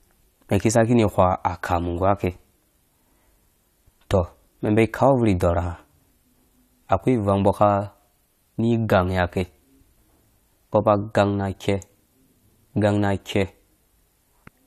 mɛn ki sakini wha akamu nggu ake mɛn ba kau abuardɔr ha akwai ivang mbɔ ka zi gange ake ba gang na ke gang na kɛ